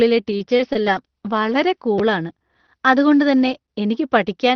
teachers എല്ലാം വളരെ cool‍ ആണ്, അതുകൊണ്ട് തന്നെ എനിക്ക് പഠിക്കാന്‍